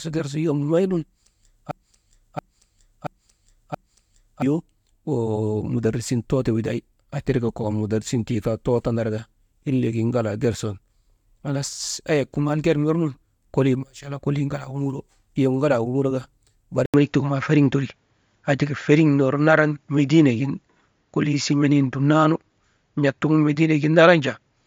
gersu mamaynun wuyo woo mudarisin too ti widay aa tir ka kokon mudarisin tii kaa too tanaraka, hillegin ŋalaa ger sun halas eyek kuŋaal ger wir nun kolii machallah kolii ŋalaa wuŋuro yiyan ŋalaa wuŋuruka barik menik tiigu maa feriŋ teri aa tika feriŋ ner naran mediinek gin koliisii menii nu dumnanu n̰at tuŋun mediinek gin naran jaa.